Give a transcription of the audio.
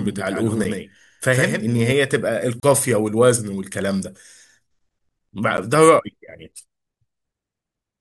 بتاع الاغنيه فاهم ان هي تبقى القافيه والوزن والكلام ده ما- ده رأيي يعني